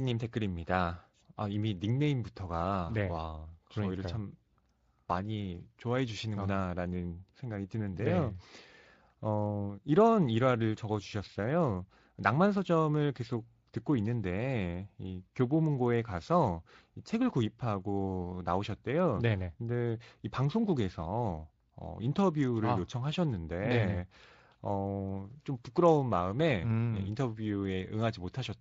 댓글입니다. 아, 이미 닉네임부터가 네. 와 저희를 참 많이 좋아해 주시는구나라는 아. 생각이 드는데요. 네. 어, 이런 일화를 적어주셨어요. 낭만서점을 계속 듣고 있는데 이 교보문고에 가서 이 책을 구입하고 나오셨대요. 네네. 근데 이 방송국에서 어, 인터뷰를 아. 요청하셨는데 네 어, 좀 부끄러운 마음에 음. 예, 인터뷰에 응하지 못하셨다고.